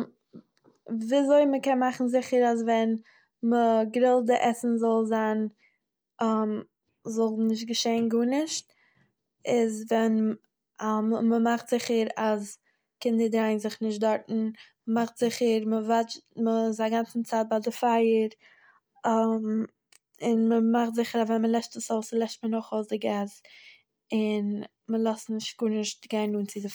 וויזוי מ'קען מאכן זיכער אז ווען מ'גרילט די עסן זאל זיין זאל נישט געשעהן גארנישט, איז ווען מ'מאכט זיכער אז קינדער דרייען זיך נישט דארטן מ'מאכט זיכער מ'וואטשט מ'איז א גאנצע צייט ביי די פייער און מ'מאכט זיכער אז ווען מ'לעשט עס אויס, לעשט מען אויך אויס די געיז, און מ'לאזט נישט גארנישט גיין נאנט צו די